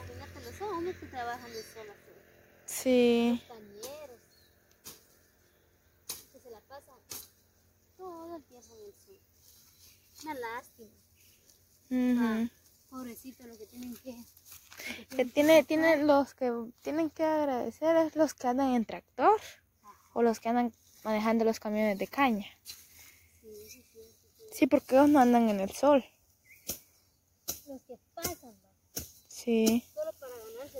Imagínate los hombres que trabajan de sol a Sí. Los cañeros. Que se la pasan todo el tiempo en el sol lástima. Uh pobrecito, lo que tienen que... tiene, tiene los que tienen que agradecer es los que andan en tractor o los que andan manejando los camiones de caña. Sí, sí, sí, sí, porque ellos no andan en el sol. Los que pasan, ¿no? Sí. Solo para ganarse